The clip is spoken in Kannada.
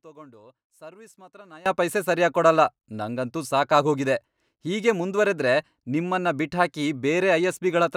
ತಗೊಂಡ್ ಸರ್ವಿಸ್ ಮಾತ್ರ ನಯಾಪೈಸೆ ಸರ್ಯಾಗ್ ಕೊಡಲ್ಲ, ನಂಗಂತೂ ಸಾಕಾಗ್ಹೋಗಿದೆ, ಹೀಗೇ ಮುಂದ್ವರೆದ್ರೆ ನಿಮ್ಮನ್ನ ಬಿಟ್ಹಾಕಿ ಬೇರೆ ಐ.ಎಸ್.ಪಿ.ಗಳ್ಹತ್ರ